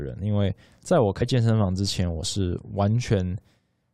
人。因为在我开健身房之前，我是完全